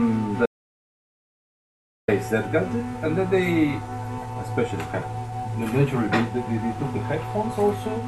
in that place that gadget and then they, especially kind of, naturally they, they, they took the headphones also,